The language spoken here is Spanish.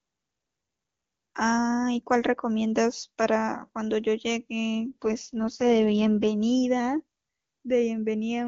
Ah, ¿y cuál recomiendas para cuando yo llegue? Pues no sé, de bienvenida, de bienvenida a